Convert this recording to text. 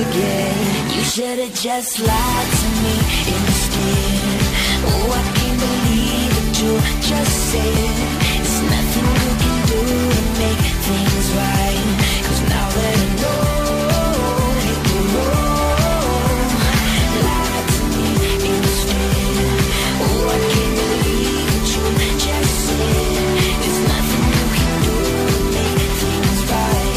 your game. You should've just lied to me instead. Oh, I can't believe that you just said.